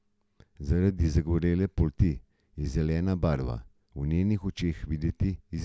Zaradi zagorele polti je zelena barva v njenih očeh videti